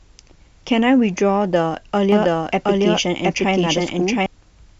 can I withdraw the earlier application and try another school